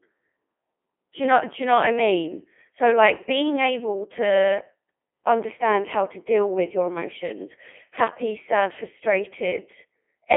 Do you know do you know what I mean? So like being able to understand how to deal with your emotions, happy, sad, frustrated,